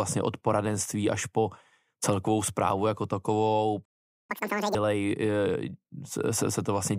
vlastně od poradenství až po celkovou zprávu jako takovou, pak se tam samozřejmě dělej, eh, se, se to vlastně